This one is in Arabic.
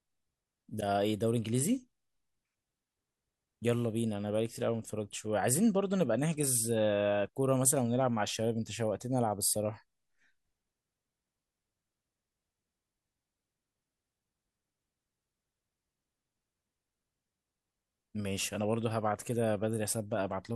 ده ايه دوري انجليزي يلا بينا انا بقالي كتير قوي ما اتفرجتش وعايزين برضو نبقى نحجز آه، كوره مثلا ونلعب مع الشباب انت شوقتني العب الصراحه ماشي انا برضو هبعت كده بدري اسبق ابعت